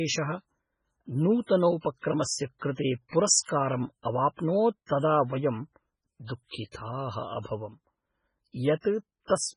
नूतनोपक्रमस्य कृते पुरस्कारम् अवाप्नोत् तदा वयं दुःखिताः अभवं, यत् तस्मिन्